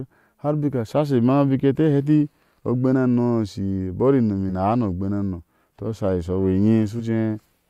har bika a shashe bite ata heti ogbén hano, a bɔri ino inaa ogbén hano, tɔ a shai shɔ e enye, ushi jé